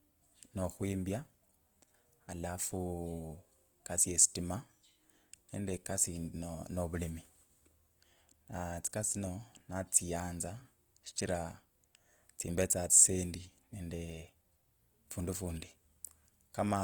nokhwimbya alafu kasi ye stima nende kasi yindi no- novulimi, tsikasi tsino natsiyanza shichira tsimbetsa tsisendi nende fundu flani kama